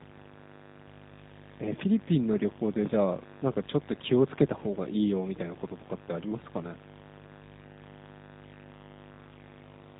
え、フィリピンの旅行でじゃあ、なんかちょっと気をつけた方がいいよみたいなこととかってありますかね